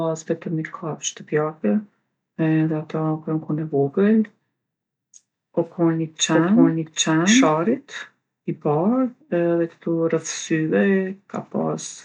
pasë vetëm ni kafshë shtëpiake edhe ato kur jom kon e vogël. O kon ni qen i Sharrit, i bardhë edhe ktu rreth syve ka pase